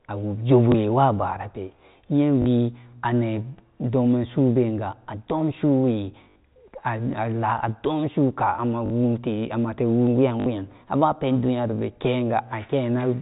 Awob jubwe wabarape inyewi ane domensu bega adomsuwe ala adóósuwe kamatewo weyan weyan abapen duyarobe kega ake na